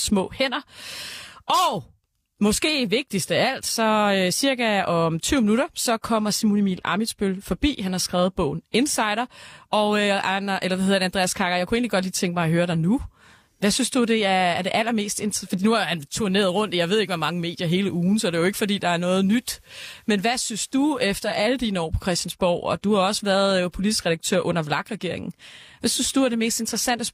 små hænder. Og Måske vigtigst af alt, så øh, cirka om 20 minutter, så kommer Simon Emil Amitsbøl forbi. Han har skrevet bogen Insider, og øh, Anna, eller hvad hedder det, Andreas Kakker, jeg kunne egentlig godt lige tænke mig at høre dig nu. Hvad synes du, det er, er det allermest... Fordi nu er han turneret rundt, jeg ved ikke, hvor mange medier hele ugen, så det er jo ikke, fordi der er noget nyt. Men hvad synes du, efter alle dine år på Christiansborg, og du har også været jo øh, politisk redaktør under vlak regeringen hvad synes du er det mest interessante